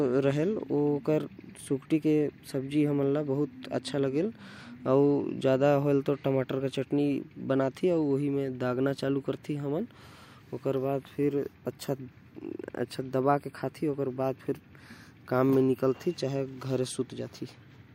के सब्जी लागथे। अउ टमाटर के चटनी अच्छा लागथे।